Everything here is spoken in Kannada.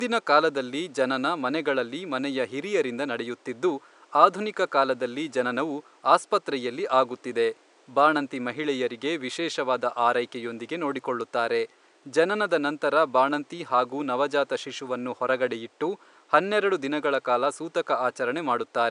ಕಾಲದಲ್ಲಿ, ಜನನ ಮನೆಗಳಲ್ಲಿ ಮನೆಯ ಹಿರಿಯರಿಂದ ನಡೆಯುತ್ತಿದ್ದು, ಆಧುನಿಕ ಕಾಲದಲ್ಲಿ ಜನನವು, ಆಸ್ಪತ್ರೆಯಲ್ಲಿ ಆಗುತ್ತಿದೆ, ಬಾಣಂತಿ ಮಹಿಳೆಯರಿಗೆ ವಿಶೇಷವಾದ ಆರೈಕೆಯೊಂದಿಗೆ ನೋಡಿಕೊಳ್ಳುತ್ತಾರೆ, ಜನನದ ನಂತರ ಬಾಣಂತಿ ಹಾಗೂ ನವಜಾತ ಶಿಶುವನ್ನು ಹೊರಗಡೆ ಇಟ್ಟು, ಹನ್ನೆರೆಡು ದಿನಗಳ ಕಾಲ ಸೂತಕ ಆಚರಣೆ ಮಾಡುತ್ತಾರೆ